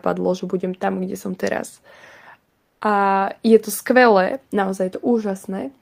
nenapadlo, že budem tam, kde som teraz. A je to skvelé, naozaj je to úžasné,